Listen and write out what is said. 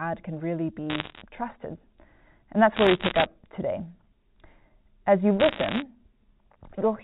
God can really be trusted. And that's where we pick up today. As you listen, you'll